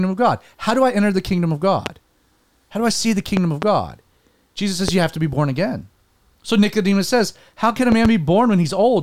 of God. How do I enter the kingdom of God? How do I see the kingdom of God? Jesus says you have to be born again. So Nicodemus says, How can a man be born when he's old?